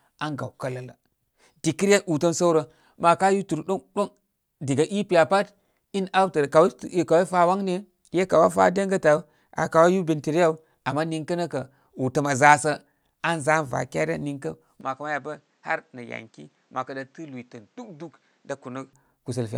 an gaw kələlə. Diləryə utəm səw rə' mə wakə aa guturu ɗoŋdoŋ diga i piya pat in awtə rə kaw ta waŋne, e kaw aafa dəŋətə kaw aa yu benterey aw. Ama iŋkə' nə' kə utəm aa za sə, an ga an va kyarere. Niŋkə mə wakə may piya har nə yanki, la wakə da tɨ lytən dugdug, da' kunə kusəl